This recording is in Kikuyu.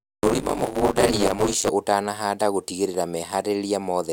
Thũrima mũgũnda ria mũico ũtanahanda gũtigĩrĩra meharĩria mothe